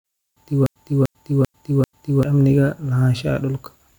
Diiwaangelintu amniga lahaanshaha dhulka.